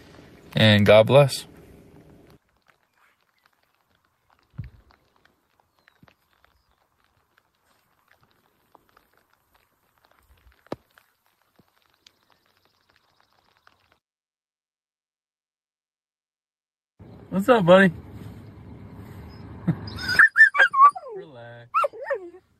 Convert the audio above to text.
And God bless. What's up, buddy?